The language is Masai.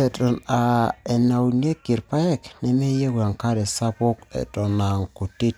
Eton aa enaunieki irpaek nemeyieu enkare sapuk Eton aa kutitik.